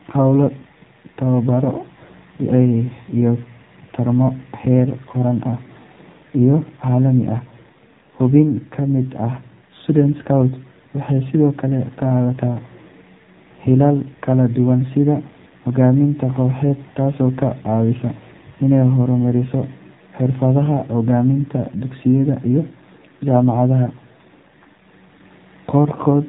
sida tababaro iyo tartano heer qaran iyo kuwo caalami ah.xubnaha kamid ah waxey sido kale qaataan hogaaminta sidoo kale ka caawisa hogaaminta dugsityada iyo jaamacada . qaar